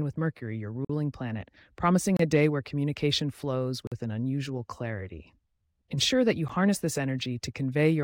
with Mercury, your ruling planet, promising a day where communication flows with an unusual clarity. Ensure that you harness this energy to convey your